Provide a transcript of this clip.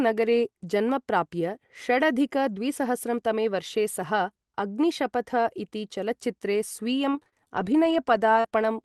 नगरे जन्म प्राप्य षडधिक द्विसहस्रं तमे वर्षे सः अग्निशपथ इति चलच्चित्रे स्वीयम् अभिनयपदार्पणम्